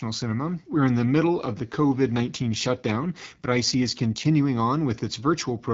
Cinema. We're in the middle of the COVID 19 shutdown, but IC is continuing on with its virtual